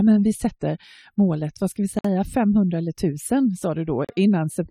men vi sätter målet, vad ska vi säga, 500 eller 1000 sa du då, innan september